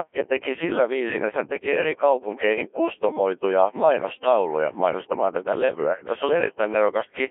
teki sillä viisiin, että hän teki eri kaupunkeihin kustomoituja mainostauluja mainostamaan tätä levyä. Ja tässä oli erittäin nerokas